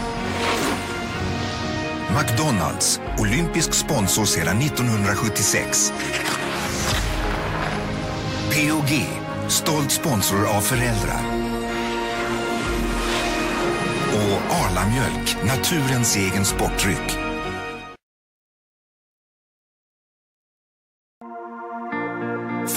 McDonalds, olympisk sponsor sedan 1976. POG, stolt sponsor av föräldrar. Och Arlamjölk, naturens egen sportdryck.